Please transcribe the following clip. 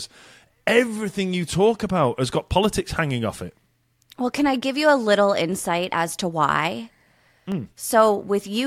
everything you talk about has got politics hanging off it. Well, can I give you a little insight as to why? Mm. So, with you